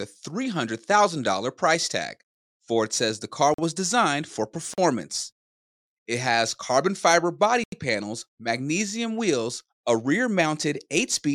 a $300,000 price tag. Ford says the car was designed for performance. It has carbon fiber body panels, magnesium wheels, a rear mounted 8 speed